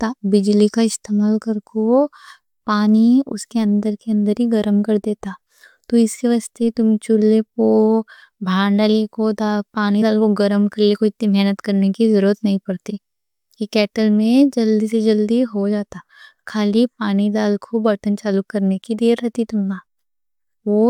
بجلی کا استعمال کر کو پانی اس کے اندر کے اندر ہی گرم کر دیتا۔ تو اس سے واسطے تم چلے پو بھان ڈالی کو دا پانی ڈال کو گرم کر لے کو اتنی محنت کرنے کی ضرورت نہیں پڑتی۔ کیٹلی میں جلدی سے جلدی ہو جاتا۔ خالی پانی ڈال کو بٹن چالو کرنے کی دیر رہتی، تمہاں